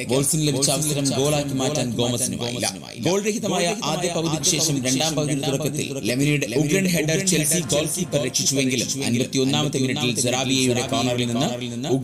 ഇടയ്ക്ക് വോൾസിന് ലഭിച്ച അവസരം ഗോളാക്കി മാറ്റാൻ ഗോമസിനുമായില്ല ഗോൾ രഹിതമായ ആദ്യ പകുതിക്ക് ശേഷം രണ്ടാം പകുതിയുടെ തുടക്കത്തിൽ ലെമിനിയുടെ ഉഗ്രൻ ഹെഡർ ചെൽസി ഗോൾ കീപ്പർ രക്ഷിച്ചുവെങ്കിലും അൻപത്തിയൊന്നാമത്തെ മിനിറ്റിൽ ജറാബിയയുടെ കോർണറിൽ നിന്ന്